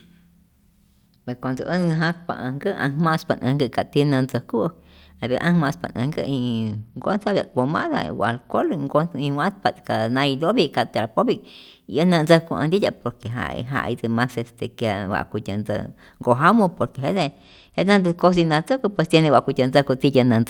Pe cuando äj nijaspa äj nkä' anhma'spa't äj nhkä' ka tiyä nä ntzäjkuä'k, jete anhma'spa't äj kä' nnn- nhkojtapya't pomada u alcol y nkoj guatpa't ka nailopi'k ka trapopi'k y äj nä't ntzäjku äj ntitya'p, por que ja'i ja'itä mas este que wa'kutyä ntä nkojamu por que jete' je näntä cosinatzäjku, pues tiene wa'kutyä ntzäjku tityä nä